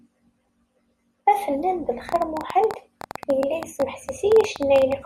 Afennan Belxir Muḥend, yella yesmeḥsis i yicennayen